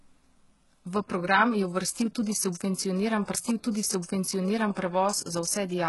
V program je uvrstil tudi subvencioniran prevoz za vse